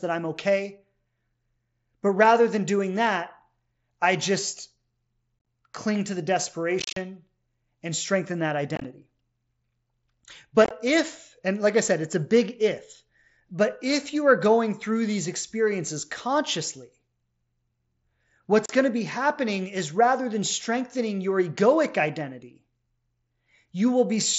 that I'm okay. But rather than doing that, I just cling to the desperation and strengthen that identity. But if, and like I said, it's a big if, but if you are going through these experiences consciously, what's going to be happening is rather than strengthening your egoic identity, you will be